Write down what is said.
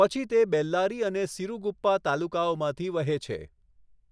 પછી તે બેલ્લારી અને સિરુગુપ્પા તાલુકાઓમાંથી વહે છે.